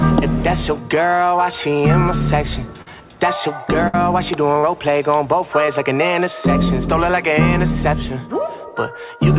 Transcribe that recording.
If that's your girl, why she in my section? That's your girl, why she doing role play, going both ways like an intersection. Stole it like an interception. But you